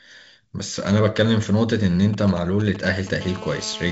بس انا بتكلم في نقطه ان انت معلول اتاهل تاهيل كويس